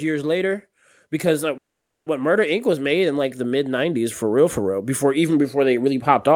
years later because what Murder Inc. was made in like the mid '90s for real, for real, before even before they really popped off.